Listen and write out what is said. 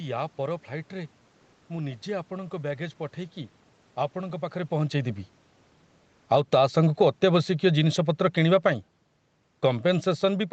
ୟା' ପର ଫ୍ଲାଇଟ୍‌ରେ ମୁଁ ନିଜେ ଆପଣଙ୍କ ବ୍ୟାଗେଜ୍ ପଠେଇକି ଆପଣଙ୍କ ପାଖରେ ପହଞ୍ଚେଇଦେବି, ଆଉ ତା' ସାଙ୍ଗକୁ ଅତ୍ୟାବଶ୍ୟକୀୟ ଜିନିଷପତ୍ର କିଣିବାପାଇଁ କମ୍ପେନ୍‌ସେସନ୍ ବି